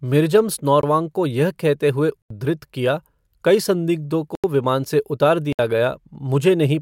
मिर्जम स्नोरवांग को यह कहते हुए उद्धृत किया कई संदिग्धों को विमान से उतार दिया गया मुझे नहीं